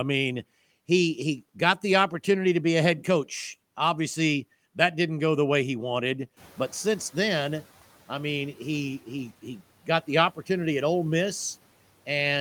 mean, he he got the opportunity to be a head coach. Obviously, that didn't go the way he wanted. But since then, I mean, he he he got the opportunity at Ole Miss, and